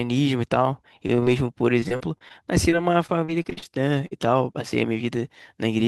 cristianismo e tal. Eu mesmo, por exemplo, nasci numa família cristã e tal, passei a minha vida na